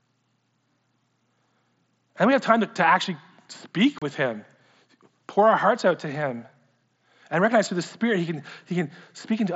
And we have time to, to actually speak with Him, pour our hearts out to Him, and recognize through the Spirit He can, he can speak into